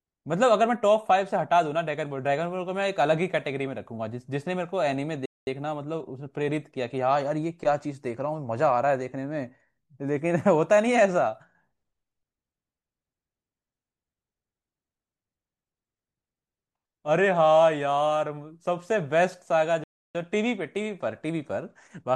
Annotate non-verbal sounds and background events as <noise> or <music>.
मतलब अगर मैं टॉप फाइव से हटा दूं ना ड्रैगन बॉल ड्रैगन बॉल को मैं एक अलग ही कैटेगरी में रखूंगा जिस जिसने मेरे को एनीमे देखना मतलब उसने प्रेरित किया कि हाँ यार ये क्या चीज देख रहा हूँ मजा आ रहा है देखने में लेकिन <laughs> होता नहीं है ऐसा अरे हाँ यार सबसे बेस्ट सागा जो टीवी पे टीवी पर टीवी पर